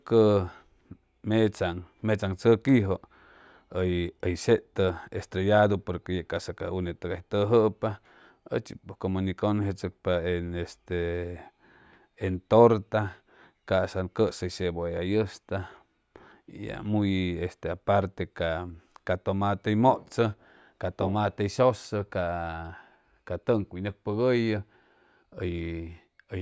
porc metsoang metsoang tsoquijo oy juyupa ochi pues como que casa ca unge togay oy te juya ochi pues como que casa ca unge togay oy te juya ca congestetsocpa en esta eng torta cosa eng coso oy cebolla oy esta y ja muj apante ca tomate motso ca tomate oy sosso ca tongu oy gocpoguya oy oy